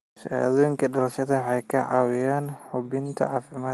Shahaadooyinka dhalashada waxay kaa caawinayaan hubinta caafimaadka.